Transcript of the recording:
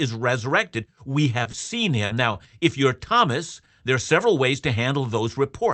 is resurrected. We have seen him. Now, if you're Thomas, there are several ways to handle those reports.